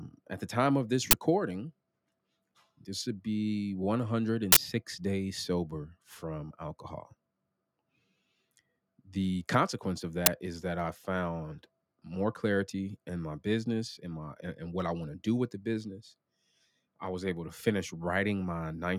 at the time of this recording, this would be 106 days sober from alcohol. The consequence of that is that I found more clarity in my business and my and what I want to do with the business. I was able to finish writing my ninth